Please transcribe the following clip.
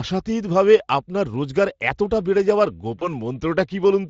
আশাতীত ভাবে আপনার রোজগার এতটা বেড়ে যাওয়ার গোপন মন্ত্রটা কি বলুন